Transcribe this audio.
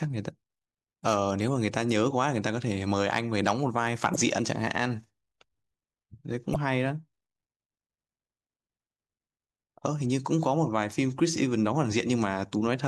chắc người ta ờ nếu mà người ta nhớ quá người ta có thể mời anh về đóng một vai phản diện chẳng hạn đấy cũng hay đó ờ hình như cũng có một vài phim Chris Evans đóng phản diện nhưng mà tôi nói thật